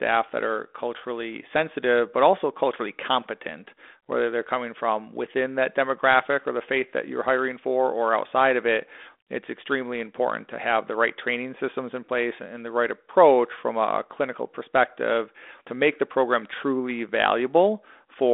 staff that are culturally sensitive, but also culturally competent, whether they're coming from within that demographic or the faith that you're hiring for or outside of it? it's extremely important to have the right training systems in place and the right approach from a clinical perspective to make the program truly valuable